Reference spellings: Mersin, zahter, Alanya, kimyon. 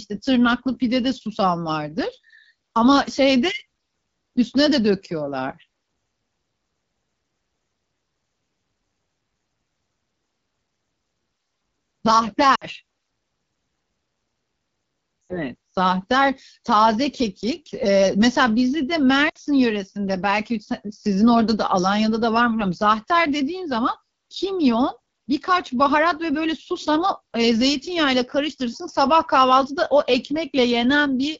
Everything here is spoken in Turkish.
işte tırnaklı pidede susam vardır. Ama şeyde üstüne de döküyorlar. Zahter. Evet, zahter, taze kekik. Ee, mesela bizi de Mersin yöresinde belki se- sizin orada da Alanya'da da var mı bilmiyorum. Zahter dediğin zaman kimyon, birkaç baharat ve böyle susamı e, zeytinyağıyla karıştırırsın. Sabah kahvaltıda o ekmekle yenen bir